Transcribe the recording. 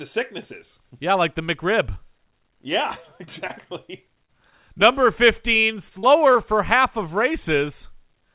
of sicknesses. Yeah, like the McRib. Yeah, exactly. Number 15, slower for half of races.